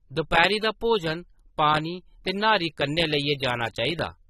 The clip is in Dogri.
दपैह्‌‌री दा भोजन, पानी ते न्हारी कन्नै लेइयै जाना चाहिदा।